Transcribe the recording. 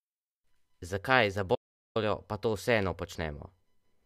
Zakaj, za voljo, pa to vseeno počnemo?